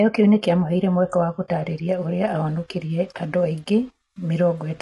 kĩu nĩ kĩamũheire mweke wa gũtaarĩria ũrĩa aahonokirie andũ angĩ mĩrongo